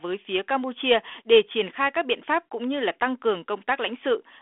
với phía Campuchia để triển khai các biện pháp cũng như là tăng cường công tác lãnh sự,